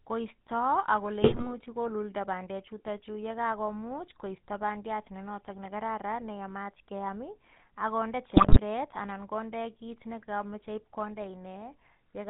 koisto ak ole imuchi koluldo bandek chutokchu ye kakomuch koisto bandiat nenoto kokararan neyamat keaam akondee chepiret anan kondee kiit nekameche ipkondee inee ye